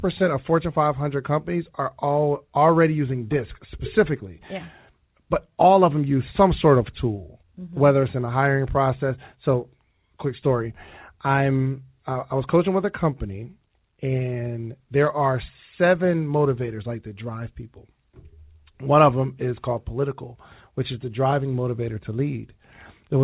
of Fortune 500 companies are all already using DISC specifically. Yeah. But all of them use some sort of tool, mm-hmm. whether it's in the hiring process. So, quick story. I'm uh, I was coaching with a company and there are seven motivators like that drive people. One of them is called political, which is the driving motivator to lead. There was